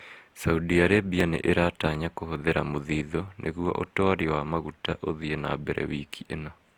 Saudi Arabia nĩ ĩratanya kũhũthĩra mũthithũ nĩguo ũtwari wa maguta ũthii na mbere wiki ĩno